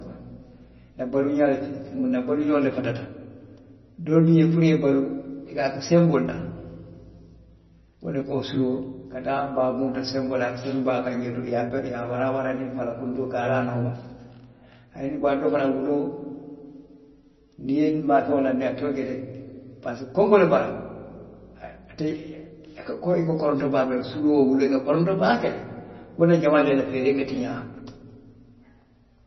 kono. nna baluu ňaalu le fatata. doolu bi jee puru i ye baluu. I ka a ke senboo le la, wo le be ko suluo ka taa baa buŋo to, ka senboo laa jee, ka sappi baa kaŋ, i ye a waraa waraa je fala kuntoo la ka a laa a nooma. waati doo fanaŋ, wuloo, niŋ i ye maafeŋo laandi a ye a cika teŋ parisiko konkoo le be a la. Ate a ka koronto baake le, suluo, wuloo i ka koronto baa ke le. Wo laŋ na jamaa jamaa i la feeree ka tiňaa.